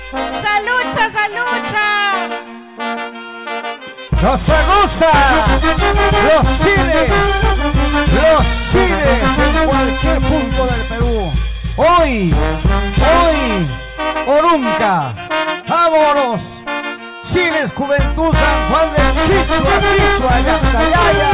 ¡Salucha, salucha! ¡Los agusa! ¡Los cines! ¡Los cines en cualquier punto del Perú! ¡Hoy! ¡Hoy! ¡O nunca! ¡Vámonos! Chiles, Juventud, San Juan de Quichua, Quichua,